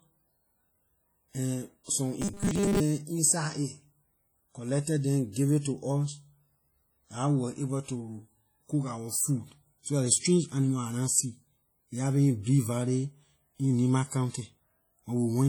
and some ingredients inside aay collected dem give aay to us dah how we wor able to cook our food so dah ley strange animal I nah see aay happen in blevalley in nimba county when we went